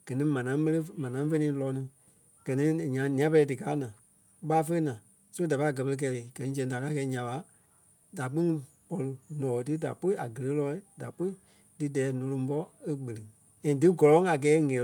gɛ ni manaa méle fe- manaa fe ni lɔ ni. Gɛ ni nyaŋ nîa-pɛlɛɛ díkaa naa ɓá fé naa so da pai gɛ pere kɛɛ le gɛ ni zɛŋ da ŋaŋ gɛi nya ɓa, da kpîŋ pɔri nɔɔi ti da pui a géle lɔ́ɔ da pui dí dɛɛ noloŋ pɔ́ e kpele. And dí gɔ́lɔŋ a gɛɛ ɣɛlu